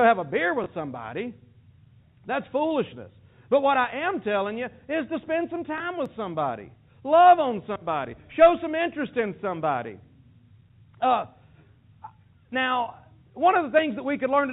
have a beer with somebody. That's foolishness. But what I am telling you is to spend some time with somebody, love on somebody, show some interest in somebody. Uh, now, one of the things that we could learn to